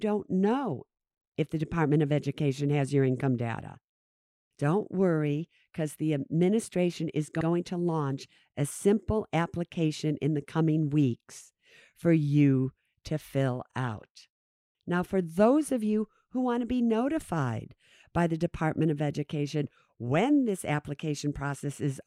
don't know if the Department of Education has your income data? Don't worry, because the administration is going to launch a simple application in the coming weeks for you to fill out. Now, for those of you who want to be notified by the Department of Education when this application process is